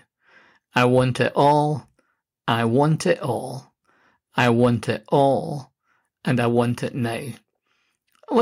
I want it all, I want it all. I want it all, and I want it now.